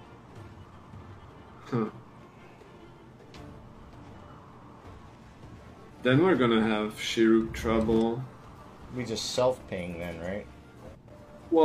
Huh. Then we're gonna have Shiruk trouble. We just self-ping then, right? Well,